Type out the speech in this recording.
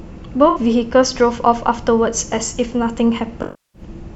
both vehicles drove off afterwards as if nothing happened